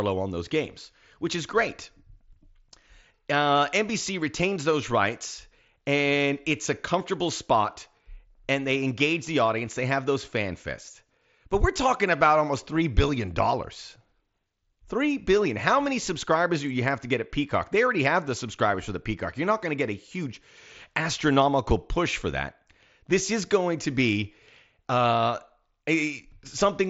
Arlo on those games, which is great. Uh, NBC retains those rights, and it's a comfortable spot, and they engage the audience. They have those fan fests. But we're talking about almost $3 billion. $3 billion. How many subscribers do you have to get at Peacock? They already have the subscribers for the Peacock. You're not going to get a huge astronomical push for that. This is going to be uh, a something